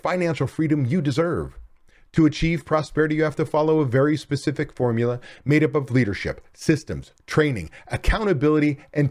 financial freedom you deserve. To achieve prosperity, you have to follow a very specific formula made up of leadership, systems, training, accountability, and